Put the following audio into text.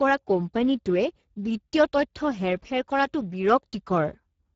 কৰা কোম্পানীটোৱে বিত্তীয় তথ্য হেৰ ফেৰ কৰাটো বিৰক্তিকৰ।